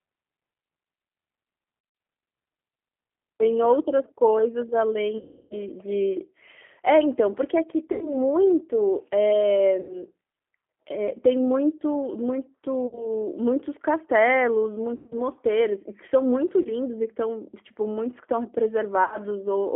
Tem outras coisas além de, de... É, então, porque aqui tem muito. É, é, tem muito, muito, muitos castelos, muitos mosteiros, e que são muito lindos e que estão, tipo, muitos que estão preservados ou,